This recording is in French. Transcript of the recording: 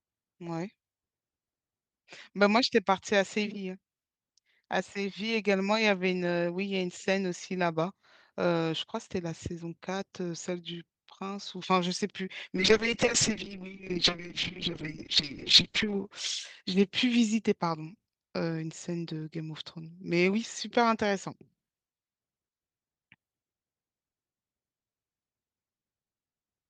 ouais. Ben moi, j'étais partie à Séville. hein. À Séville également, il y avait une, euh, oui, il y a une scène aussi là-bas. Euh, je crois que c'était la saison 4, euh, celle du Prince, ou enfin, je sais plus. Mais j'avais été à Séville, oui, et j'avais vu, j'avais, j'ai, j'ai pu, je l'ai pu visiter, pardon, euh, une scène de Game of Thrones. Mais oui, super intéressant.